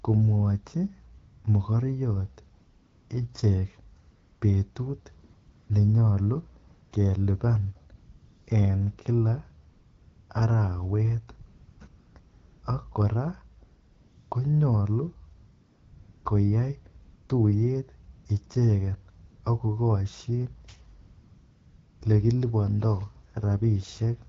komwoji mogoriot ichek betut nenyolu kelipan en kila arawet, ak kora konyolu koyai tuyet ichegen ak kogosyin olekilibondo rabisiek